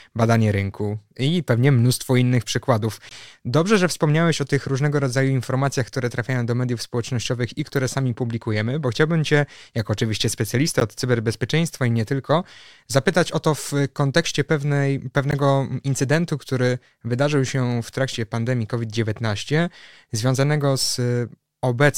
badanie rynku i pewnie mnóstwo innych przykładów. Dobrze, że wspomniałeś o tych różnego rodzaju informacjach, które trafiają do mediów społecznościowych i które sami publikujemy, bo chciałbym Cię, jako oczywiście specjalista od cyberbezpieczeństwa i nie tylko, zapytać o to w kontekście pewnej, pewnego incydentu, który wydarzył się w trakcie pandemii COVID-19, związanego z obecnym